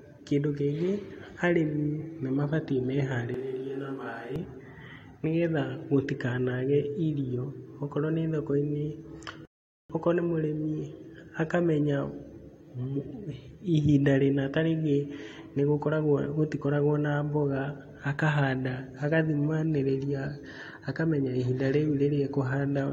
kĩndũ kĩngĩ arĩmi nĩ mabatĩĩ meharĩrĩrie na maĩ, nĩgetha gũtinage irio, okorwo nĩ thoko-inĩ, okorwo nĩ mũrĩmi, akamenya ihinda rĩna ta rĩngĩ nĩgũkoragwo, gũtikoragwo na mboga, akahanda, agathimanĩrĩria, akamenya ihinda rĩu rĩrĩa ekũhanda